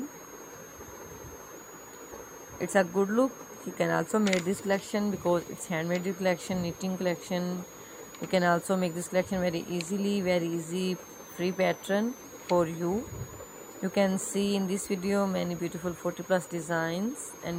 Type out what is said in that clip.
it's a good look you can also make this collection because it's handmade collection knitting collection you can also make this collection very easily very easy free pattern for you you can see in this video many beautiful 40 plus designs and